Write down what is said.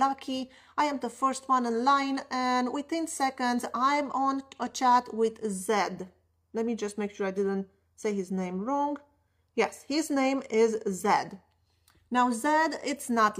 lucky. I am the first one in line and within seconds I'm on a chat with Zed. Let me just make sure I didn't say his name wrong. Yes, his name is Zed. Now Zed, it's not